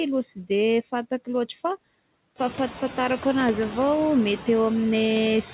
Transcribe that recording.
lo sy de fantatro loatry fa fahafatafatarako agnazy avao mety eo amin'gne